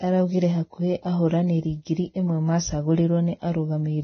araugire hakuhĩ ahũranĩri ngiri ĩmwe macagũrĩrwo nĩ arũgamĩrĩri